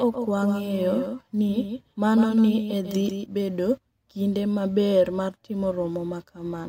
e ok wanig'eyo nii mano ni e dhi bedo kinide maber mar timo romo ma kamano.